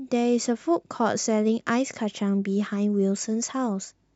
there is a food court selling Ice Kacang behind Wilson's house